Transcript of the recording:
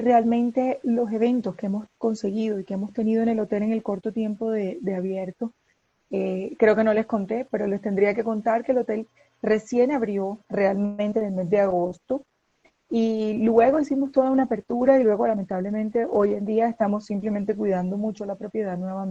realmente los eventos que hemos conseguido y que hemos tenido en el hotel en el corto tiempo de, abierto, eh, creo que no les conté, pero les tendría que contar que el hotel recién abrió realmente en el mes de agosto y luego hicimos toda una apertura y luego lamentablemente hoy en día estamos simplemente cuidando mucho la propiedad nuevamente,